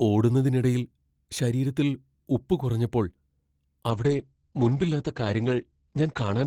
ഓടുന്നതിനിടയിൽ ശരീരത്തിൽ ഉപ്പ് കുറഞ്ഞപ്പോൾ, അവിടെ മുൻപില്ലാത്ത കാര്യങ്ങൾ ഞാൻ കാണാൻ